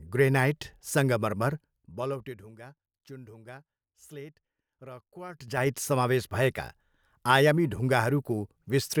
granite, सङ्गमरमर, बलौटे ढुङ्गा, चुनढुङ्गा, स्लेट र क्वार्टजाइट समावेश भएका आयामी ढुङ्गाहरूको विस्तृत